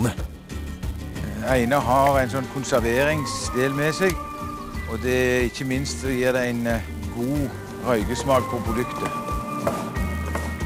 Einer har en sånn konserveringsdel med seg, og det ikke minst gir det en eh, god røykesmak på produktet.